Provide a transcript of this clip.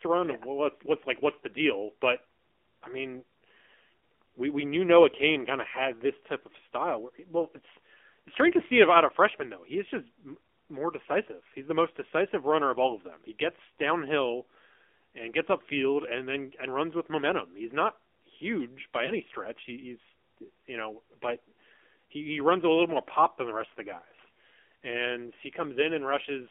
to run? Yeah. What's what's like what's the deal? But I mean, we we knew Noah Cain kind of had this type of style. Where, well, it's it's strange to see it out of freshman though. He's just m- more decisive. He's the most decisive runner of all of them. He gets downhill and gets upfield and then and runs with momentum. He's not huge by any stretch. He, he's you know, but he, he runs a little more pop than the rest of the guys and he comes in and rushes